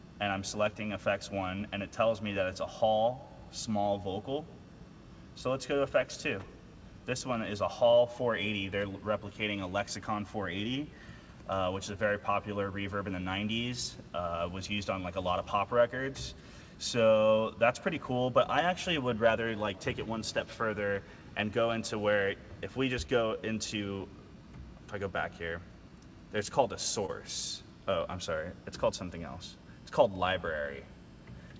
and I'm selecting effects one and it tells me that it's a hall small vocal. So let's go to effects two. This one is a hall 480. They're replicating a Lexicon 480, uh, which is a very popular reverb in the 90s. Uh, was used on like a lot of pop records. So that's pretty cool, but I actually would rather like take it one step further and go into where if we just go into, if I go back here, it's called a source. Oh, I'm sorry. It's called something else. It's called library.